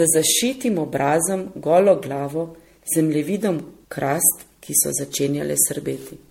Z zašitim obrazom, golo glavo, zemljevidom krast, ki so začenjale srbeti.